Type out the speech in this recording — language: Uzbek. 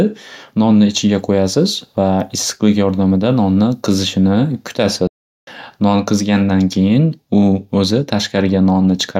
Nonni ichiga qo'yasz va issiqlik yordamida nonni qizishini kutasz, non qizigandan keyin u o'zi tashqariga nonni